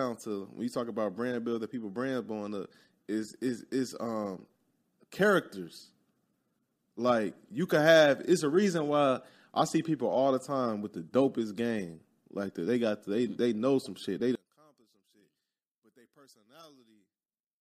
to when you talk about brand building, people brand blowing up, is is is um characters. Like you could have. It's a reason why I see people all the time with the dopest game. Like they got they they know some shit. They done accomplished some shit, mm. but their personality